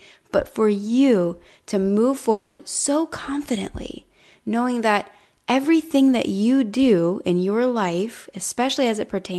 but for you to move forward so confidently, knowing that everything that you do in your life, especially as it pertains